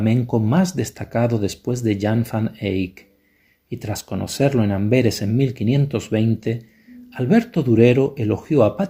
flamenco más destacado después de Jan van Eyck, y tras conocerlo en Amberes en 1520, Alberto Durero elogió a